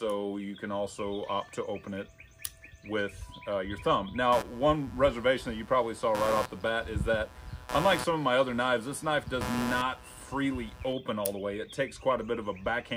so you can also opt to open it with uh, your thumb. Now one reservation that you probably saw right off the bat is that Unlike some of my other knives, this knife does not freely open all the way. It takes quite a bit of a backhanded